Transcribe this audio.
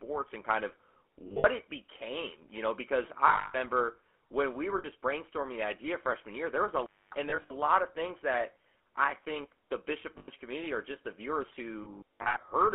Sports and kind of what it became, you know, because I remember when we were just brainstorming the idea freshman year, there was a and there's a lot of things that I think the Bishop Lynch community or just the viewers who have heard